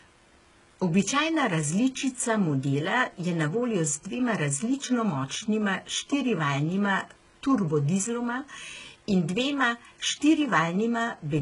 Običajna različica modela je na voljo z dvema različno močnima štirivaljnima turbodizloma in dvema štirivaljnima